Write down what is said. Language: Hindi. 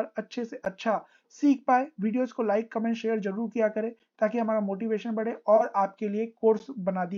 पर अच्छे से अच्छा सीख पाए वीडियोस को लाइक कमेंट शेयर जरूर किया करें ताकि हमारा मोटिवेशन बढ़े और आपके लिए कोर्स बना